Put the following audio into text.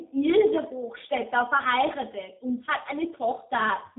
mit Ilse Hochstätter verheiratet und hat eine Tochter